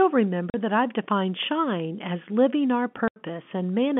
you'll remember that I've defined shine as living our purpose and